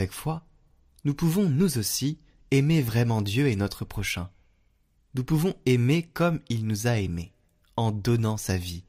foi, nous pouvons nous aussi aimer vraiment Dieu et notre prochain. Nous pouvons aimer comme il nous a aimés, en donnant sa vie.